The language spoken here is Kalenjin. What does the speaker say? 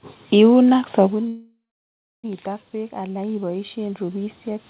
Iuun ak sabunit ak beek ala iboisie rubisiek chetinye